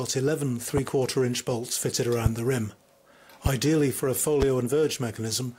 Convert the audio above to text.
got 11 3-quarter inch bolts fitted around the rim. Ideally for a foliot and verge mechanism,